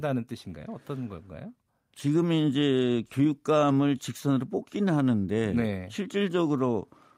뜻인가요? 어떤 건가요? 지금 이제 교육감을 직선으로 뽑기는 하는데 네. 실질적으로